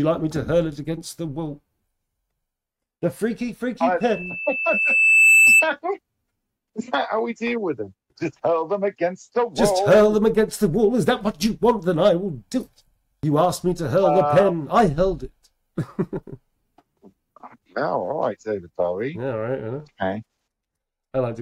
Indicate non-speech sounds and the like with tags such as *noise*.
like me to hurl it against the wall the freaky freaky I... pen is *laughs* that how we deal with them just hurl them against the wall. Just hurl them against the wall. Is that what you want? Then I will do it. You asked me to hurl uh, the pen. I held it. Now, *laughs* all right, David Bowie. Yeah, all right. Yeah. Okay. I like